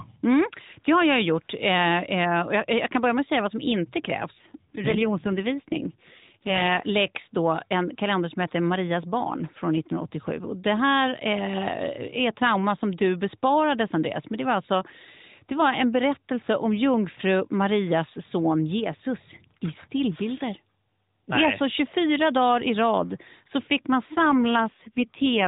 Mm, det har jag gjort. Eh, eh, jag, kan börja med att säga vad som inte krävs. Mm. Religionsundervisning. Eh, läggs då en kalender som heter Marias barn från 1987. Och det här eh, är trauma som du besparades, Andreas. Men det var alltså det var en berättelse om jungfru Marias son Jesus i stillbilder. Nej. Alltså 24 dagar i rad så fick man samlas vid tvn